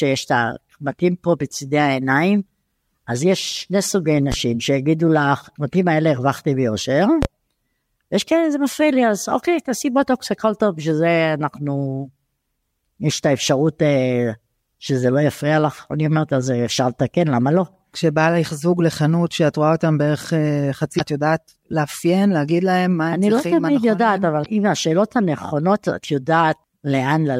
שיש את הקמטים פה בצידי העיניים, אז יש שני סוגי נשים שיגידו לך, בפעמים האלה הרווחתי ביושר, יש כאלה, זה מפריע לי, אז אוקיי, תעשי בוטוקס, הכל טוב, בשביל זה אנחנו, יש את האפשרות אה, שזה לא יפריע לך, אני אומרת, אז אפשר אה, לתקן, כן, למה לא? כשבא אלייך זוג לחנות שאת רואה אותם בערך אה, חצי את יודעת לאפיין, להגיד להם מה הם לא צריכים, מה נכון? אני לא תמיד יודעת, אבל אם השאלות הנכונות, את יודעת לאן